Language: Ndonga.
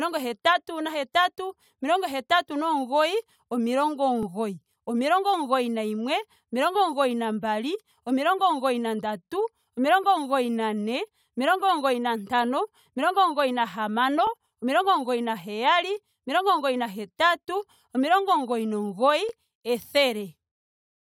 omilongo hetatu na hetatu. omilongo hetatu nomugoyi. omilongo omugoyi. omilongo omugoyi nayimwe. omilongo omugoyi na mbali. omilongo omugoyi na ndatu. omilongo omugoyi nane. omilongo omugoyi na ntano. omilongo omugoyi na hamano. omilongo omugoni na heyali. omilongo omugoyi n hetatu. omilongo omugoyi nomugoyi. ethele.